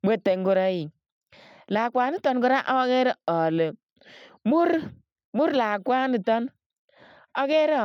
mwete ngoroik. Lakwanito kora agere ale mur, mur lakwanito. Agere